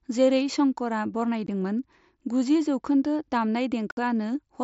जेरै शंकरआ बरनायदोंमोन, गुजि जौखोन्दो दामनाय देंखोआनो